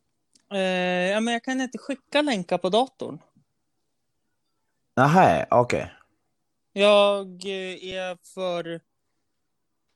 Eh, ja, men jag kan inte skicka länkar på datorn. Nähä, okej. Okay. Jag eh, är för